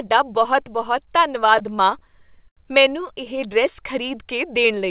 ਬਹੁਤ ਬਹੁਤ ਧੰਨਵਾਦ, ਮਾਂ! ਮੈਨੂੰ ਇਹ ਡਰੈੱਸ ਖ਼ਰੀਦ ਕੇ ਦੇਣ ਲਈ,